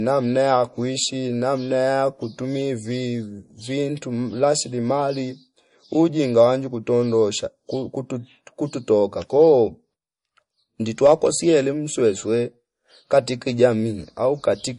namne ya kuishi namne ya kutumivi vintu lasilimali ujinga wanji kuto ndosha kutu- kututoka ko nditwa kosie elimu sweswe katiki jamii au katika